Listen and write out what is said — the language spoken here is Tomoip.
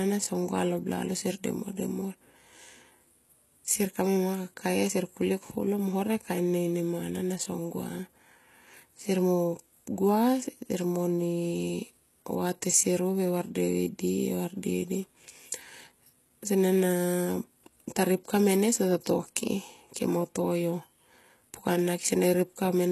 na song gua lo blalol sier demuor, demior. sier kami manga kakae sier kulik holo sier holo mo herk kain ne mana na song gua. Sier mo gua, sier mone vate sier buop a var devidi e vardiedi. Sene na ripka mene sona tatoke ke mo to yo pukana kesene ripka mene